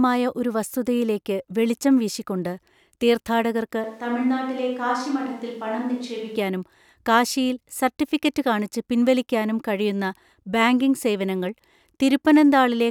ഒരു വസ്തുതയിലേക്ക് വെളിച്ചം വീശിക്കൊണ്ട്, തീർഥാടകർക്ക് തമിഴ്നാട്ടിലെ കാശി മഠത്തിൽ പണം നിക്ഷേപിക്കാനും കാശിയിൽ സർട്ടിഫിക്കറ്റ് കാണിച്ച് പിൻവലിക്കാനും കഴിയുന്ന ബാങ്കിംഗ് സേവനങ്ങൾ തിരുപ്പനന്താളിലെ